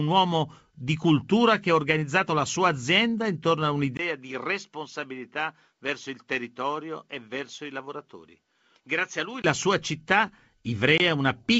uomo di cultura che ha organizzato la sua azienda intorno a un'idea di responsabilità verso il territorio e verso i lavoratori. Grazie a lui la sua città, Ivrea, una